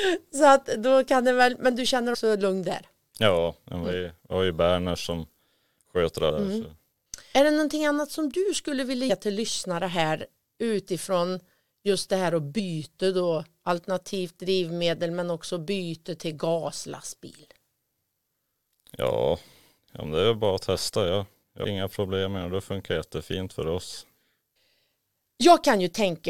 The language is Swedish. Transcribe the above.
så att då kan det väl, men du känner också lugn där? Ja, vi har ju Berner som sköter där. Mm. Är det någonting annat som du skulle vilja ge till lyssnare här utifrån just det här att byta då alternativt drivmedel men också byte till gaslastbil? Ja, Ja, men det är bara att testa. Ja. Jag inga problem med det. Det funkar jättefint för oss. Jag kan ju tänka